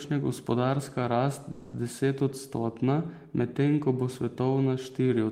gospodarska rast desetodstotna, medtem ko bo svetovna